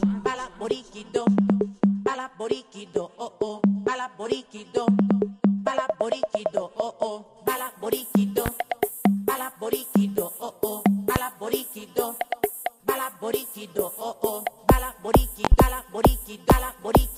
dala boriki dala boriki